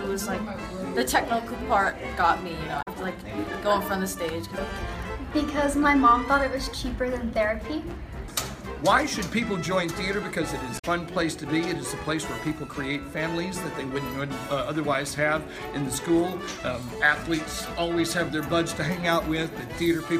was like the technical part got me. You know, have to like go in front of the stage. Because my mom thought it was cheaper than therapy. Why should people join theater? Because it is fun place to be. It is a place where people create families that they wouldn't uh, otherwise have in the school. Um, athletes always have their buds to hang out with. The theater people